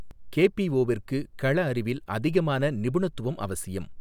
கேபிஓவிற்கு களஅறிவில் அதிகமான நிபுணத்துவம் அவசியம்.